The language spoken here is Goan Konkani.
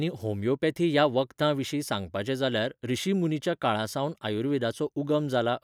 होमियोपेथी ह्या वखदां विशीं सांगपाचे जाल्यार ऋशि मुनिच्या काळासावन आयुर्वेदाचो उगम जाला